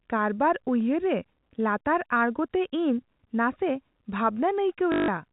ᱠᱟᱨᱵᱟᱨ ᱩᱭᱦᱟᱹᱨ ᱨᱮ ᱞᱟᱛᱟᱨ ᱟᱬᱜᱳ ᱛᱮ ᱤᱧ ᱱᱟᱥᱮ ᱵᱷᱟᱵᱽᱱᱟᱧ ᱟᱹᱭᱠᱟᱹᱣ ᱮᱫᱟ ᱾